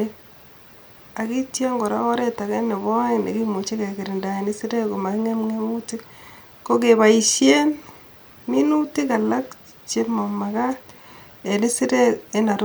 ak kityo kora oret age nebo oeng nekimuche kekirindaen isirek koma ngem ng emutik Ko keboisien minuutik alak chemamagaat en isireek en